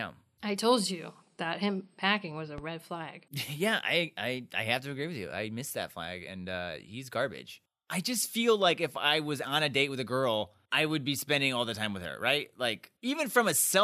him. I told you that him packing was a red flag. yeah, I, I, I have to agree with you. I missed that flag, and uh, he's garbage. I just feel like if I was on a date with a girl, I would be spending all the time with her, right? Like, even from a